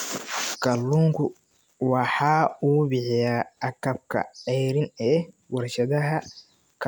Kalluunku waxa uu bixiyaa agabka ceeriin ee warshadaha